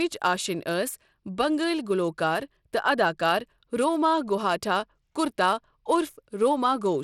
آشینہِ ٲس بنگٲلۍ گلوكار تہٕ اداكار روُما گُہا ٹھاكُرتا عرف روُما گھوش